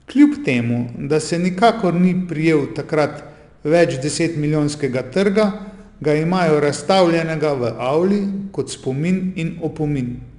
Kljub temu da se nikakor ni prijel takrat več deset milijonskega trga, ga imajo razstavljenega v avli, kot spomin in opomin.